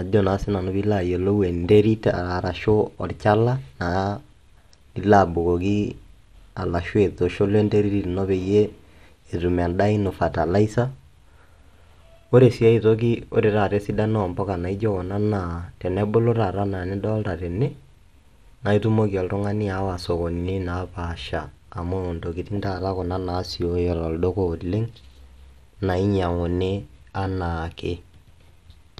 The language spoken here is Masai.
enterit arashu olchala lilo aitushul wena terit pee etum endaa ino {fertilizer}.Ore sii ae toki ore esidano oo mpuka tenebulu anaa enidolita tene naa itumie oltungani aawa sokonini naapasha amu ntokitin kuna nasioyo tolduka oleng nainyianguni anaake.